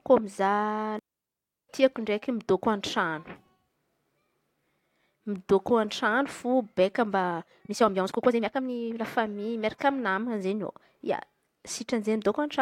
Za, tiako ndraiky midôko an-trano. Midôko an-trano fô mba misy ambiansy kokoa izen̈y miaraka amy la famy. Miaraka amy naman̈a zey anô sitrany izen̈y midôko an-trano